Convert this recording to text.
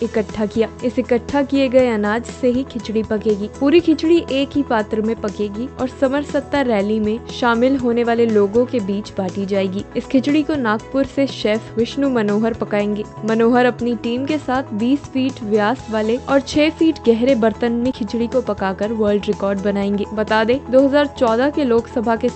इकट्ठा किया इस इकट्ठा किए गए अनाज से ही खिचड़ी पकेगी पूरी खिचड़ी एक ही पात्र में पकेगी और समर सत्ता रैली में शामिल होने वाले लोगों के बीच बांटी जाएगी इस खिचड़ी को नागपुर से शेफ विष्णु मनोहर पकाएंगे मनोहर अपनी टीम के साथ 20 फीट व्यास वाले और 6 फीट गहरे बर्तन में खिचड़ी को पकाकर वर्ल्ड रिकॉर्ड बनाएंगे बता दें 2014 के लोकसभा के